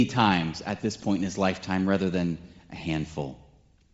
times at this point in his lifetime rather than a handful.